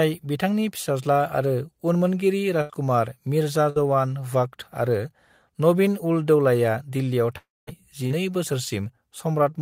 बिथांनि फिसाज्ला आरो उनमोनगिरि राजकुमार मिर्जा जवान बख्त आरो नजीब-उल-दौलाया दिल्लियाव 12 बोसोरसिम सम्रात